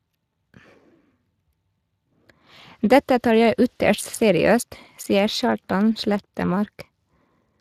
Dette tar jeg ytterst seriøst, sier Kjartan Slettemark.